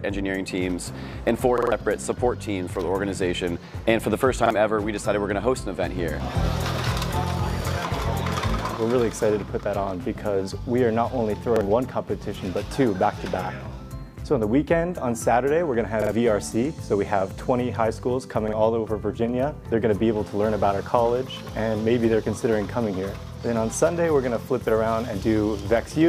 engineering teams and four separate support teams for the organization. And for the first time ever, we decided we're going to host an event here. We're really excited to put that on because we are not only throwing one competition, but two back to back. So on the weekend, on Saturday, we're going to have VRC. So we have 20 high schools coming all over Virginia. They're going to be able to learn about our college and maybe they're considering coming here. Then on Sunday, we're going to flip it around and do VexU,